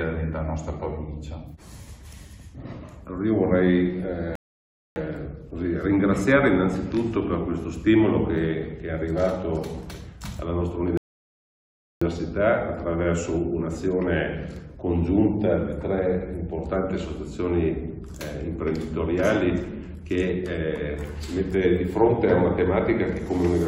della nostra provincia. Allora io vorrei eh, così, ringraziare innanzitutto per questo stimolo che, che è arrivato alla nostra università attraverso un'azione congiunta di tre importanti associazioni eh, imprenditoriali che eh, ci mette di fronte a una tematica che come